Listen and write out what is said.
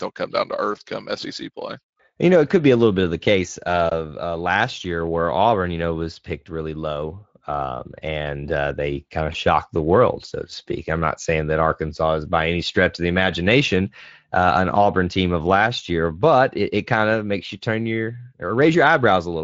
they'll come down to earth come SEC play. You know, it could be a little bit of the case of uh, last year where Auburn, you know, was picked really low, um, and uh, they kind of shocked the world, so to speak. I'm not saying that Arkansas is by any stretch of the imagination uh, an Auburn team of last year, but it, it kind of makes you turn your or raise your eyebrows a little